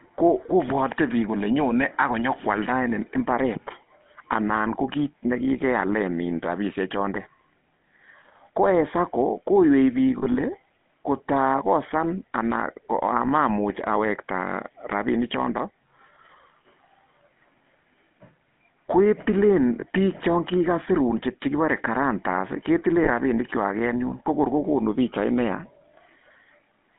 kobwote biik kole nyone ak konyokoaldaenin mbaret anan ko kiiit ne kigealen rabishek chondet. Ko en SACCO ko iywei biik kole ngakosan anan mamuch awekta rabinik chondon ketilen biik chon kigasirun che kibore guarantors ketilen rabinikwak en yun, ko kor ko konu pichait ne yaa